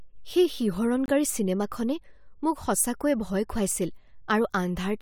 সেই শিহৰণকাৰী চিনেমাখনে মোক সঁচাকৈয়ে ভয় খুৱাইছিল আৰু আন্ধাৰ